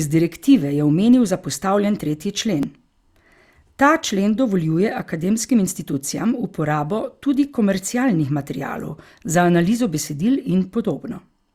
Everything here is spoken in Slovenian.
iz direktive je omenil zapostavljen tretji člen: "Ta člen dovoljuje akademskim institucijam uporabo tudi komercialnih materialov za analizo besedil in podobno.